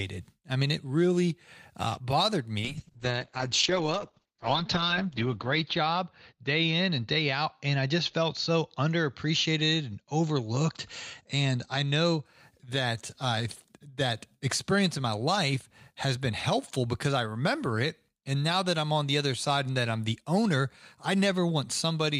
I mean, it really uh, bothered me that I'd show up on time, do a great job day in and day out. And I just felt so underappreciated and overlooked. And I know that uh, if that experience in my life has been helpful because I remember it. And now that I'm on the other side and that I'm the owner, I never want somebody